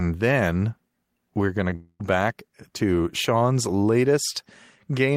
and then we're going to back to Sean's latest game